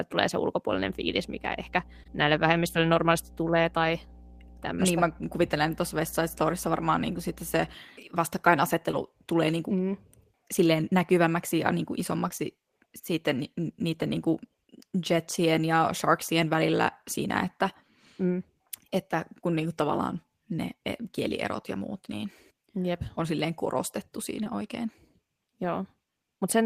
tulee se ulkopuolinen fiilis, mikä ehkä näille vähemmistöille normaalisti tulee, tai tämmöistä. Niin mä kuvittelen, että tuossa West Side Storyssa varmaan niin kuin sitten se vastakkainasettelu tulee niin kuin mm. silleen näkyvämmäksi ja niin kuin isommaksi sitten ni- niiden niin kuin Jetsien ja Sharksien välillä siinä, että, mm. että kun niin tavallaan ne e, kielierot ja muut, niin Jep. on silleen korostettu siinä oikein. Joo. Mutta sen